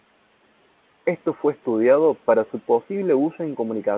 Esto fue estudiado para su posible uso en comunicaciones.